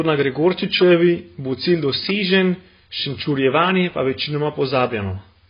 na Gregorčičevi, bo cilj dosežen, šenčurjevanje pa večinoma pozabljeno.